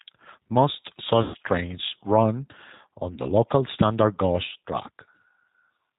Most such trains run on the local standard gauge track.